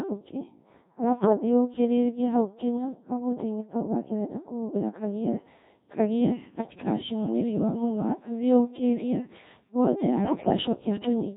mahuti, arabu athiũrũrũkĩrie hau kamũtĩ-inĩ kau gake arenda kũhumbĩra kagĩe, kagĩe gatigacinwo nĩ riũa mũno, athiũrũrukĩrie wothe arabu acoke atũnyitithanie